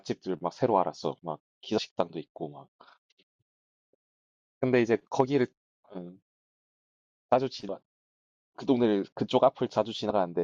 맛집들 막 새로 알았어. 막 기사식당도 있고 막. 근데 이제 거기를 음, 자주 지나가 그 동네를 그쪽 앞을 자주 지나가는데